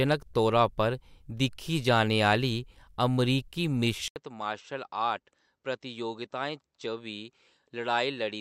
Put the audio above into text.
तौर पर दिक्खी जाने आह्‌‌‌ली अमरीकी मिश्रत मार्शल आर्ट प्रतियोगिताएं च बी लड़ाई लड़ी